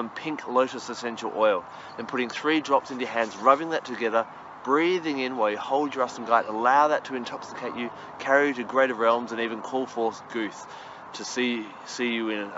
pink lotus essential oil. and putting three drops into your hands, rubbing that together, breathing in while you hold your Ussingite, allow that to intoxicate you, carry you to greater realms, and even call forth Goose to see see you in a,